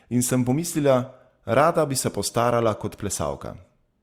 In sem pomislila: 'Rada bi se postarala kot plesalka.